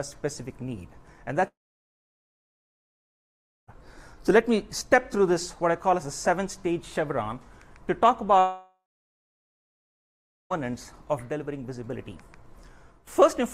specific need. And that's So let me step through this, what I call as a seven-stage chevron, to talk about components of delivering visibility. First and